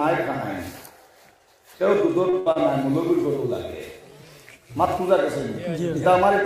নাই খানায় সেও দুধর দোয়া নাই মূলবীর গরু লাগে মাত পূজা গেছে এটা আমার এটা